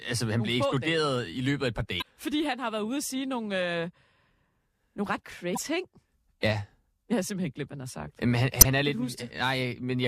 altså, han nogle blev eksploderet i løbet af et par dage. Fordi han har været ude at sige nogle, øh, nogle ret crazy ting. Ja. Jeg har simpelthen glemt, hvad han har sagt. Men han, han er lidt... Huske? Nej, men jeg